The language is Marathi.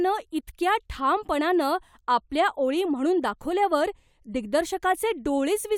इतक्या ठामपणानं आपल्या ओळी म्हणून दाखवल्यावर दिग्दर्शकाचे डोळेच